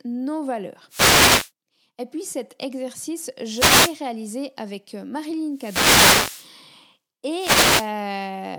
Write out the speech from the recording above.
nos valeurs. Et puis cet exercice, je l'ai réalisé avec euh, Marilyn Cadou. Et euh,